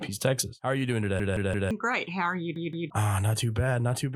East, Texas. How are you doing today? I'm doing great. How are you doing? Ah, not too bad. Not too